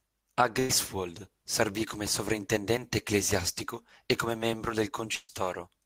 A Greifswald, servì come sovrintendente ecclesiastico e come membro del Concistoro.